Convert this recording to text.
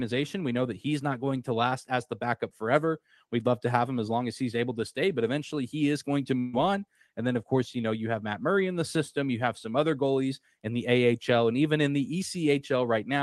organization, we know that he's not going to last as the backup forever. We'd love to have him as long as he's able to stay, but eventually he is going to move on. And then, of course, you know, you have Matt Murray in the system, you have some other goalies in the AHL and even in the ECHL right now.